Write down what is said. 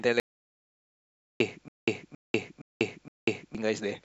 mentality eh looking guys leh